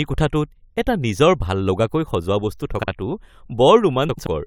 কোঠাটোত এটা নিজৰ ভাললগাকৈ সজোৱা বস্তু থকাটো বৰ ৰোমাঞ্চকৰ।